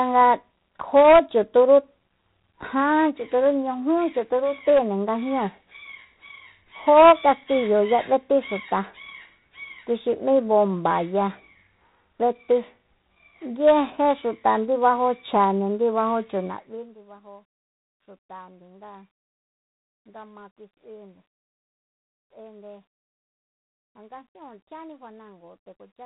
Tuskanga jó chuturú jan chuturú tíinde nga jñúu jó kastiyoya b'étí xuta kui xi m'í bombaya b'etí nguije xuta ndibajo chje ndibajó chunab'í ndibajo xuta nde nga- nga ma kui s'uinde s'aende nga jñúu tjianni fanango nde kuacha